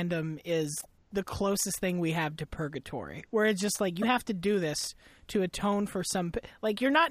fandom is the closest thing we have to purgatory, where it's just like you have to do this to atone for some. Like you're not